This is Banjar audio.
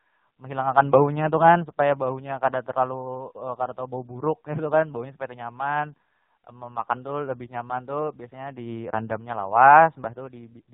mehilang akan baunya tu kan supaya baunya kada terlalu kada tau bau buruk kaitu kan bau nya sampai tenyaman memakan tu lebih nyaman tu biasanya direndam nya lawas mbah tu di-